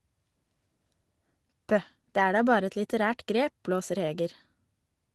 - Pøh, det er da bare et litterært grep, blåser Heger.